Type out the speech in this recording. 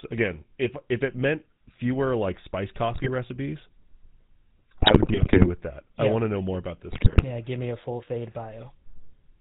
Again, if if it meant fewer like spice coffee recipes, I would be okay with that. Yeah. I want to know more about this character. Yeah, give me a full Feyd bio.